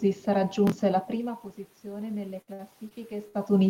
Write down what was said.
raggiunse la prima posizione nelle classifiche statunitensi